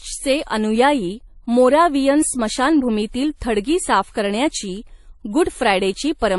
चर्चचे अनुयायी मोरावियन स्मशानभूमीतील थडगी साफ करण्याची गुड फ्रायडेची